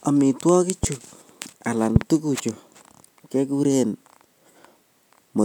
Amitwokichu alaan tukuchu kekuren